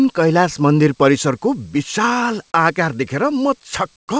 कैलास मन्दिर परिसरको विशाल आकार देखेर म छक्क